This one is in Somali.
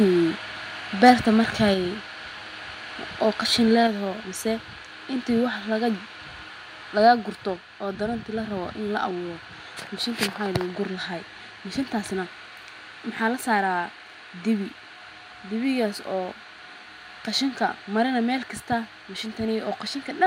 Beerta markay oo qashan leedho, maase intuu wax laga, lagaa gurto oo dananti la ra'o in la awo. Mashintani ha inigur lahay. Mashintaasina maxa la saaraa dibi. Dibiyoo oo. Qashinka marina meel kasta mashintani oo qashinka dhan